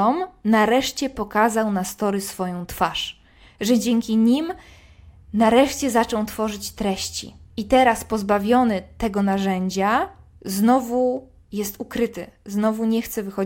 nareszcie pokazał na story swoją twarz, że dzięki nim nareszcie zaczął tworzyć treści. I teraz pozbawiony tego narzędzia, znowu jest ukryty, znowu nie chce wychodzić